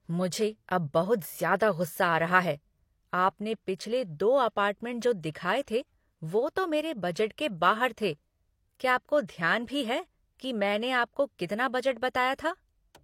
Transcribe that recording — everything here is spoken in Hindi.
मुझे अब बहुत ज़्यादा गुस्सा आ रहा है। आपने पिछले दो अपार्टमेंट जो दिखाए थे, वो तो मेरे बजट के बाहर थे। क्या आपको ध्यान भी है कि मैंने आपको कितना बजट बताया था?